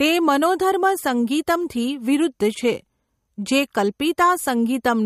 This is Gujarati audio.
તે મનોધર્મ સંગીતમથી વિરુદ્ધ છે, જે કલ્પિતા સંગીતમનું